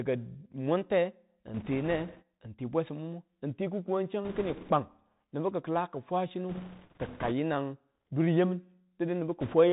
daga mun te n ti ne ti bwesimmu mu, n ti ki̱kuwang changu kini kwang nibu kila ki̱ fwa chinu ti kang yinang dur yamin didu nibu ki fwa